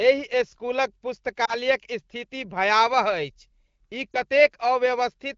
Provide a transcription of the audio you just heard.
एहि इस्कूलक पुस्तकालयक स्थिति भयावह अछि, ई कतेक अव्यवस्थित